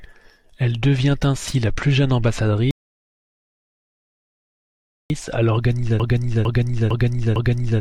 Elle devient ainsi la plus jeune ambassadrice à l'Organisation